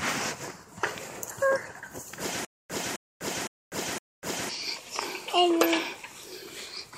And, and,